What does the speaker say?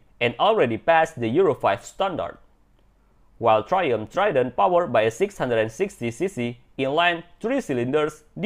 and already passed the Euro 5 standard while Triumph Trident powered by a 660cc inline 3-cylinders